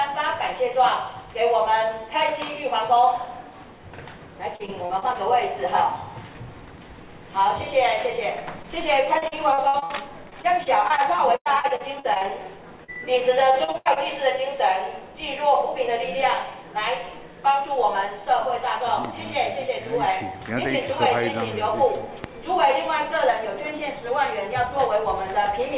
颁发感谢状，给我们开机玉皇宫。来，请我们换个位置哈。好，谢谢，谢谢，谢谢太极英皇公，将小爱化为大爱的精神，秉持着宗教祭祀的精神，济弱扶贫的力量，来帮助我们社会大众。谢谢，谢谢主委。请主委先请留步。主委另外一个人有捐献十万元，要作为我们的平民